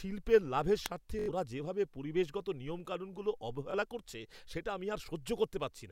শিল্পের লাভের স্বার্থে ওরা যেভাবে পরিবেশগত নিয়মকানুনগুলো অবহেলা করছে সেটা আমি আর সহ্য করতে পারছি